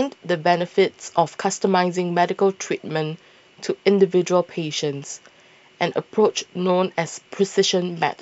the benefits of customising medical treatment to individual patients an approach known as precision